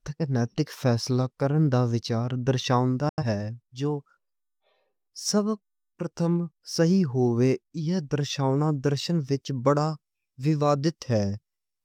نیتی اخلاق کرن تے وچار درشاؤندا ہے۔ ہے جو سب پرتھم صحیح ایہ درشاؤنا درشن وِچ بڑا وِوادت ہے۔